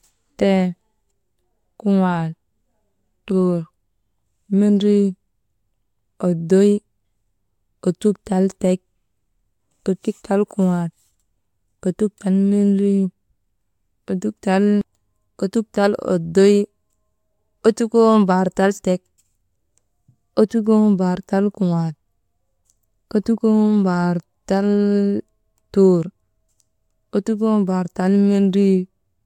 Ten, kuŋaal, tuur, mendrii, oddoy, ottuk tal tek, ottuk tal kuŋaal, ottuk tal mendrii ottuk tal ottuk tal oddoy, ottukoo mbar tal tek, ottukoo mbar tal kuŋaal, ottukoo mbar tal tuur, ottukoo mbar tal mendrii,